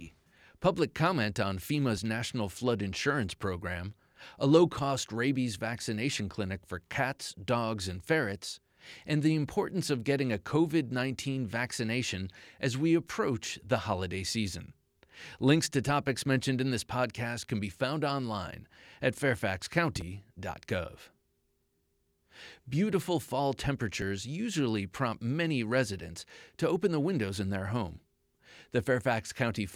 public comment on FEMA's National Flood Insurance Program, a low cost rabies vaccination clinic for cats, dogs, and ferrets, and the importance of getting a COVID 19 vaccination as we approach the holiday season. Links to topics mentioned in this podcast can be found online at fairfaxcounty.gov. Beautiful fall temperatures usually prompt many residents to open the windows in their home. The Fairfax County